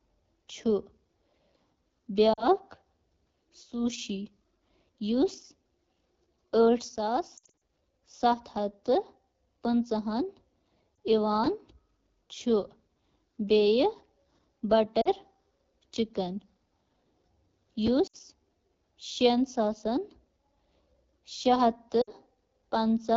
ہینٕچ